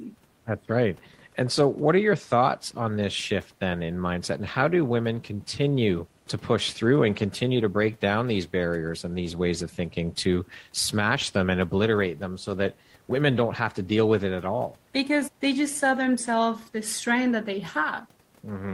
That's right. And so, what are your thoughts on this shift then in mindset? And how do women continue to push through and continue to break down these barriers and these ways of thinking to smash them and obliterate them so that women don't have to deal with it at all? Because they just saw themselves the strength that they have. Mm-hmm.